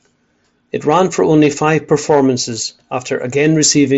It ran for only five performances after again receiving